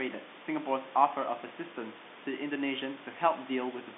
Singapore's offer of assistance to the Indonesians to help deal with the